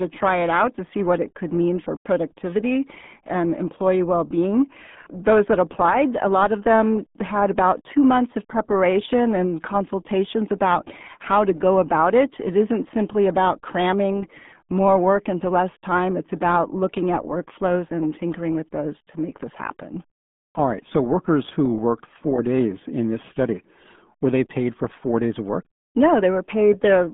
to try it out to see what it could mean for productivity and employee well being. Those that applied, a lot of them had about two months of preparation and consultations about how to go about it. It isn't simply about cramming more work into less time. It's about looking at workflows and tinkering with those to make this happen. All right. So, workers who worked four days in this study, were they paid for four days of work? No, they were paid their